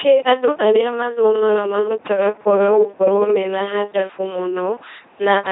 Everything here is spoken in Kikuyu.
Nĩkĩĩ andũ arĩa mathomaga mahotaga kũaga gũkorwo mena handabũ mũno na